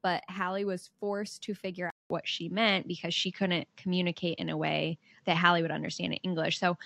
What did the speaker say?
But Hallie was forced to figure out what she meant because she couldn't communicate in a way that Hallie would understand in English. So